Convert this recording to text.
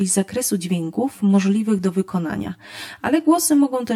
zakresu dźwięków możliwych do wykonania, ale głosy mogą